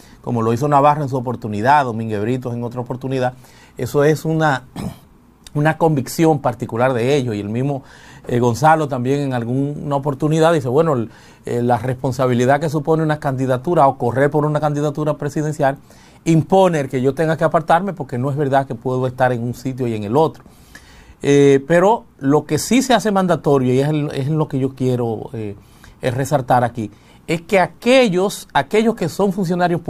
como lo hizo Navarro en su oportunidad, Domínguez Britos en otra oportunidad, eso es una, convicción particular de ellos y el mismo eh, Gonzalo también en alguna oportunidad dice, bueno, eh, la responsabilidad que supone una candidatura o correr por una candidatura presidencial impone que yo tenga que apartarme porque no es verdad que puedo estar en un sitio y en el otro. Eh, pero lo que sí se hace mandatorio, y es, lo que yo quiero es resaltar aquí, es que aquellos, aquellos que son funcionarios